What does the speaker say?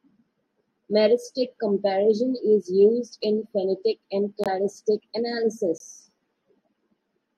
Meristic comparison is used in phenetic and cladistic analysis.